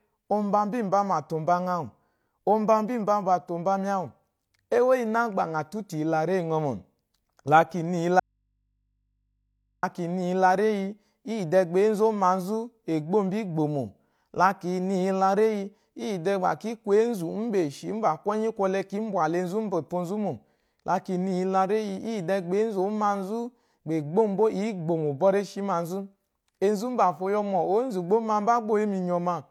Ɔ mba mbá imbamà tà ɔ̀ mba ŋa àwù, ɔ mba mbá imbamà tà ɔ̀ mba mi àwù. Éwó íyiná gbà ŋà tútù iyilaréyi ŋɔ mô? La kì na iyilaréyi kì na iyilaréyi íyì dɛɛ gbà énzù ɔ́ má nzú ègboó mbó í gbòmò, la kì na iyilaréyi íyì dɛɛ gba kǐ kwu enzu úmbèshì úmbà kwɔlɛ kǐ mbwà la enzu úmbà òpo nzú ò, la kì na iyilaréi íyì dɛɛ gbà énzù ó ma nzú, gbà ègbóo mbó ǐ gbòmò bɔ́ réshí manzú. Enzu úmbàfo o yiɔmɔ̀, ǒnzù ěnzù gbá ò yi mìnyɔ̀mà,